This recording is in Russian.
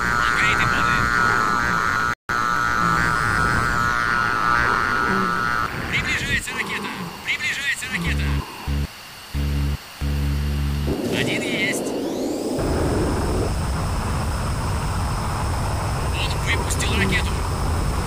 Один есть.